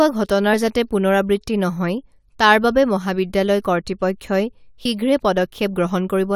ঘটনাৰ যাতে পুনৰাবৃত্তি নহয় তাৰবাবে মহাবিদ্যালয় কৰ্তৃপক্ষই শীঘ্ৰে পদক্ষেপ গ্ৰহণ কৰিব